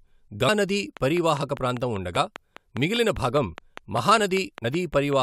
నదీ పరీవాహక ప్రాంతం ఉండగా మిగిలిన భాగం మహానది నదీ పరీవాహక